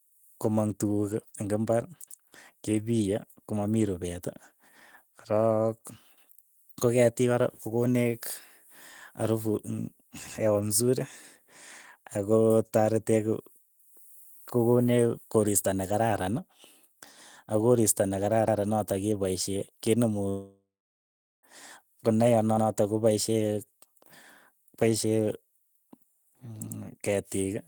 komong tuku eng' imbar kepiye, komamii rupeet, korook, ko ketiik kora kokoneech arufu hewa msuri ako tarete ko kokonech koristo nekararan, ako koristo nekararan notok kepaishe kenemu koneya nootok kopaishe paishee ketiik,